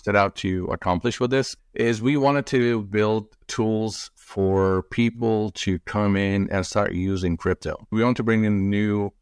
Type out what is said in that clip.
set out to accomplish with this is we wanted to build tools for people to come in and start using crypto. We want to bring in new